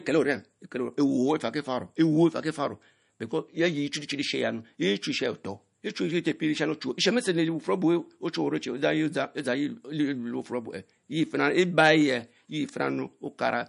ekelo ovesmas, ewun efarrki farro, ewun etanki fare because tea Chulichy usheya le clim esheys otor, Etchel eshen bie leshani Ochiwe esham bitshem le bufurr abun ochuwe oruechi odzanyi dza yieh eme yea fina le baye, yea fina okara